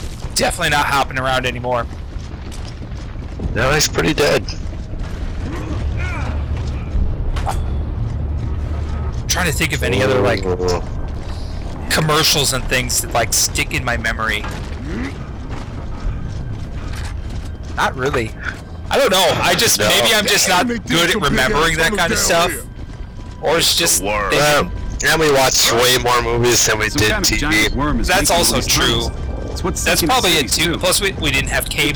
Definitely not hopping around anymore. No, he's pretty dead. I'm trying to think of any other like commercials and things that like stick in my memory. Not really. I don't know. I just no. maybe I'm just not good at remembering that kind of stuff or it's, it's just the and we watched way more movies than we Some did TV. That's also true. That's probably it too. Plus, we, we didn't have cable